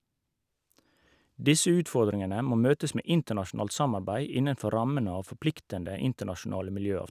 Disse utfordringene må møtes med internasjonalt samarbeid innenfor rammen av forpliktende internasjonale